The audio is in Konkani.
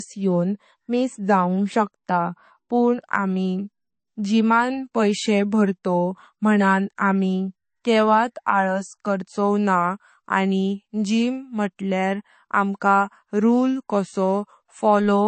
योन मिस जाऊंग शकता पण आमी जीमन पैशे भरतोव मानां आमी केवत अलास कर्चोव न्हा। आनि जिम मातल्यार आमका रूल कासो फॉलो